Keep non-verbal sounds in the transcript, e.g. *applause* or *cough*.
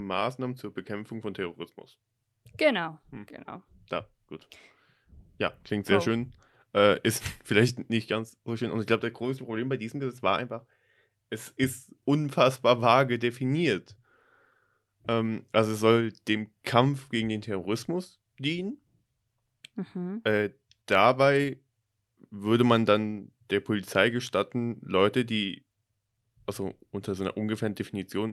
Maßnahmen zur Bekämpfung von Terrorismus. Genau, hm. genau. Ja, gut. Ja, klingt sehr oh. schön. Äh, ist *laughs* vielleicht nicht ganz so schön. Und ich glaube, das größte Problem bei diesem Gesetz war einfach, es ist unfassbar vage definiert. Ähm, also es soll dem Kampf gegen den Terrorismus dienen. Mhm. Äh, dabei würde man dann der Polizei gestatten, Leute, die also unter so einer ungefähren Definition